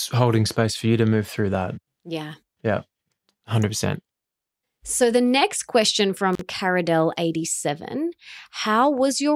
holding space for you to move through that. Yeah. Yeah. 100%. So, the next question from Caradel87 How was your